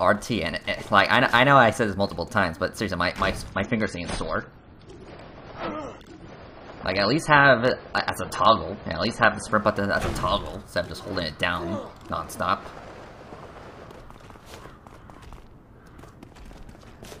RT, and it, it, like I, know, I know I said this multiple times, but seriously, my my my finger's getting sore. Like at least have it as a toggle, yeah, at least have the sprint button as a toggle instead of just holding it down nonstop.